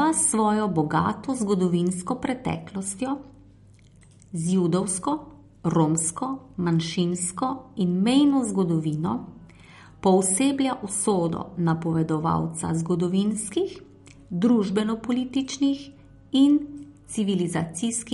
s svojo bogato zgodovinsko preteklostjo, z judovsko, romsko, manjšinsko in mejno zgodovino pooseblja usodo napovedovalca zgodovinskih, družbenopolitičnih in civilizacijskih